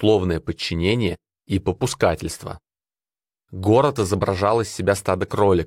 безусловное подчинение и попускательство. Город изображал из себя стадо кроликов,